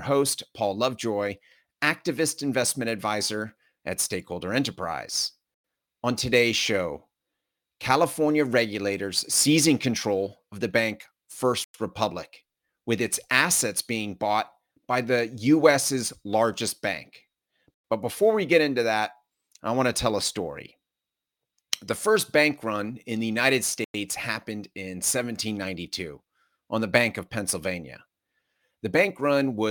host, Paul Lovejoy, activist investment advisor at Stakeholder Enterprise. On today's show, California regulators seizing control of the bank First Republic, with its assets being bought by the US's largest bank. But before we get into that, I want to tell a story. The first bank run in the United States happened in 1792 on the Bank of Pennsylvania. The bank run was